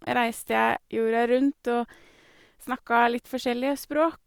reiste jeg jorda rundt og snakka litt forskjellige språk.